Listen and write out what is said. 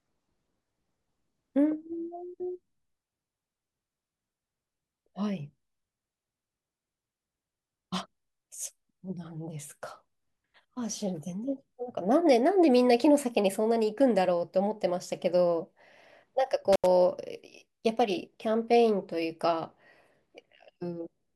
うんはい。あ、そうなんですか。あ、知る、全然、なんか、なんで、なんでみんな城崎にそんなに行くんだろうって思ってましたけど、なんかこう、やっぱりキャンペーンというか、うん